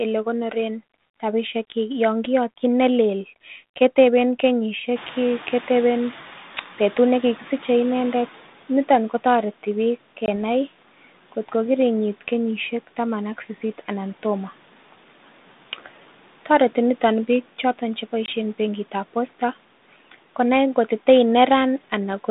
elekonoren rapisiek kyik yon kiyotyin nelel keteben kenyisiek kyik keteben inendet niton kotoreti biik kenai kot ko kirinyit kenyisiek taman ak sisisit anan tomo toreti niton biik cheboisie en benkit ab Posta konai kot ko teineran anan